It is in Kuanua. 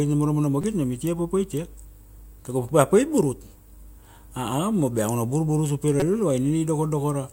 nam ra mana magit namitia papait iaka. Tago bea pai burut. A, a ,a ma bea una burburut upi ra Luluai nina i dokodoko ra,